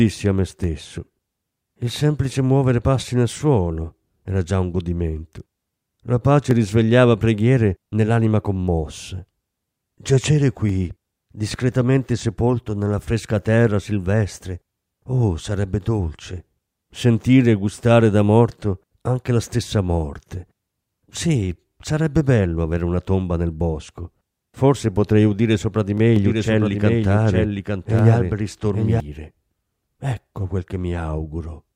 dissi a me stesso. Il semplice muovere passi nel suolo era già un godimento. La pace risvegliava preghiere nell'anima commossa. Giacere qui, discretamente sepolto nella fresca terra silvestre, oh, sarebbe dolce. Sentire e gustare da morto anche la stessa morte, sì, sarebbe bello avere una tomba nel bosco. Forse potrei udire sopra di me gli uccelli cantare e gli alberi stormire. Ecco quel che mi auguro.